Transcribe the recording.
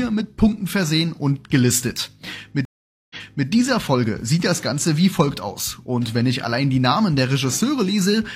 mit Punkten versehen und gelistet. Mit dieser Folge sieht das Ganze wie folgt aus. Und wenn ich allein die Namen der Regisseure lese,